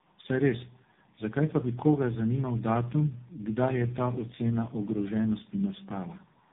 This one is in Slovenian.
Saj res, zakaj pa bi koga zanimal datum, kdaj je ta ocena ogroženosti nastala?